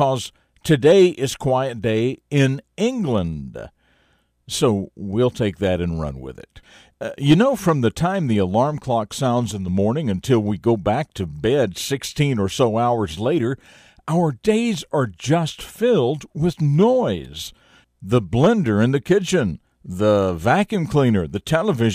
because today is Quiet Day in England. So we'll take that and run with it. Uh, you know, from the time the alarm clock sounds in the morning until we go back to bed 16 or so hours later, our days are just filled with noise. The blender in the kitchen, the vacuum cleaner, the television,